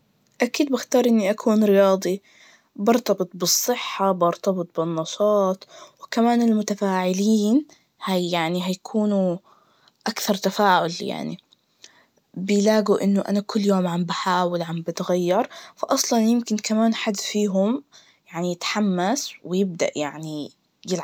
أكيد بختار اني أكون رياضي, برتبط بالصحة, برتبط بالنشاط, وكمان المتفاعلين, هي- يعني هيكونوا أكثر تفاعل, يعني بيلاقوا إنه أنا كل يوم عمبحاول, عمباتغير, وأصلاً يمكن كمان حد فيهم يعني يتحمس ويبدأ يعني يلعب